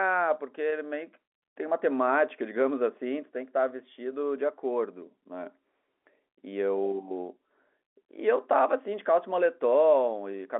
entrar, porque ele meio que tem uma temática, digamos assim, tu tem que estar vestido de acordo, né? E eu e eu tava assim de calça e moletom e